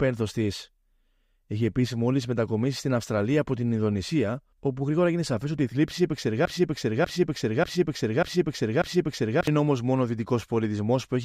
πένθος της. Έχει επίση μόλι μετακομίσει στην Αυστραλία από την Ινδονησία, όπου γρήγορα γίνει σαφέ ότι η θλίψη επεξεργάζεται είναι όμω μόνο ο δυτικό πολιτισμό που έχει